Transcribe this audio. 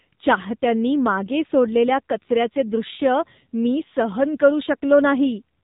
चाहत्यांनी मागे सोडलेल्या कचऱ्याचे दृश्य मी सहन करू शकलो नाही.